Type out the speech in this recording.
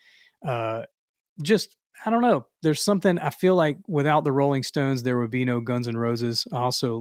uh, just I don't know. There's something I feel like without the Rolling Stones, there would be no Guns N' Roses. I also